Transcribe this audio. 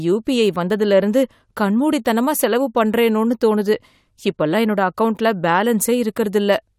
UPI வந்ததுல இருந்து கண்மூடித்தனமா செலவு பண்றேனோன்னு தோணுது, இப்பல்லாம் என்னோட அக்கவுண்ட்ல பேலன்ஸே இருக்கறது இல்ல.